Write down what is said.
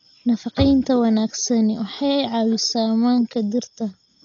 nafaqaynta wanaagsani waxay caawisaa manka dhirta